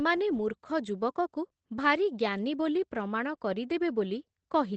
ସେମାନେ ମୂର୍ଖ ଯୁବକକୁ ଭାରି ଜ୍ଞାନୀ ବୋଲି ପ୍ରମାଣ କରିଦେବେ ବୋଲି କହିଲେ